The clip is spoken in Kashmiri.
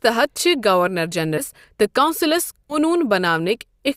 تحت چھِ گورنر جنرلس تہٕ کونسلس قونون بناونٕکۍ